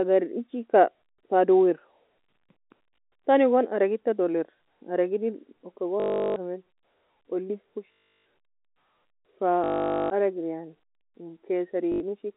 agar echika fa duwir. Tani gon aregitta dollir, aregideil oka gon meil, oiliega fa ushir, fa aregri yani, in keserilon